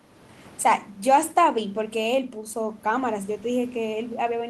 O sea, yo hasta vi porque él puso cámaras. Yo te dije que él había